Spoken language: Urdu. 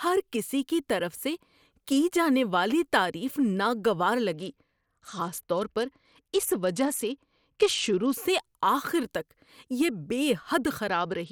ہر کسی کی طرف سے کی جانے والی تعریف ناگوار لگی، خاص طور پر اس وجہ سے کہ شروع سے آخر تک یہ بے حد خراب رہی۔